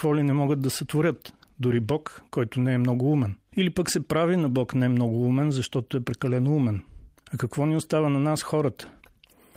ли не могат да сътворят, дори Бог, който не е много умен. Или пък се прави на Бог не е много умен, защото е прекалено умен. А какво ни остава на нас хората?